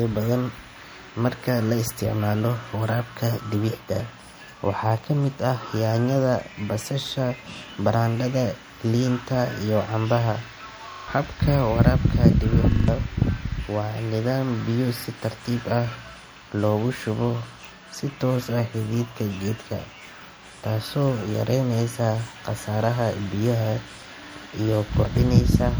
badan marka la isticmaalo waraabka dhibicda waxaa ka mid ah yaanyada, basasha, barandhada, liinta, iyo cambaha. Habka waraabka dhibicda waa nidaam biyo si tartiib ah loogu shubo si toos ah xididka geedka, taasoo yareyneysa khasaaraha biyaha iyo kordhineysa